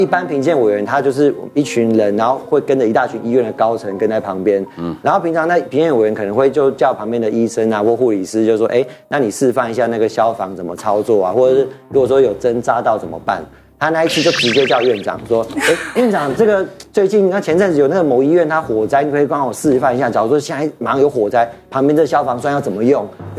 一般评鉴委员他就是一群人，然后会跟着一大群医院的高层跟在旁边。嗯，然后平常那评鉴委员可能会就叫旁边的医生啊或护理师，就说：“哎，那你示范一下那个消防怎么操作啊？或者是如果说有针扎到怎么办？”他那一次就直接叫院长说：“哎，院长，这个最近，那前阵子有那个某医院他火灾，你可以帮我示范一下。假如说现在马上有火灾，旁边这消防栓要怎么用？”